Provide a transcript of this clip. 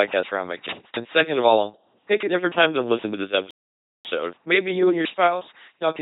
podcasts around my kids and second of all pick a different time to listen to this episode maybe you and your spouse y'all can